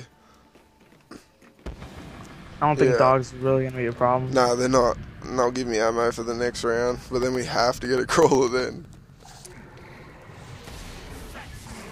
I don't think yeah. dogs are really gonna be a problem. No, they're not and will give me ammo for the next round, but then we have to get a crawler then.